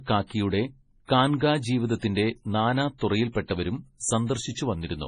കാക്കിയുടെ കാൻങ്ക ജീവിതത്തിന്റെ നാനാ തുറയിൽ പെട്ടവരും സന്ദർശിച്ചു വന്നിരുന്നു.